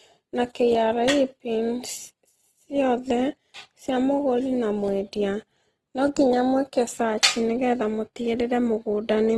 na KRA PIN ciothe cia mũgũri na mwendia, no nginya mwĩke search, nĩgetha mũtigĩrĩre mũgũnda nĩ